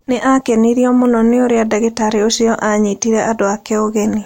Nĩ aakenirio mũno nĩ ũrĩa ndagĩtarĩ ũcio aanyitire andũ ake ũgeni.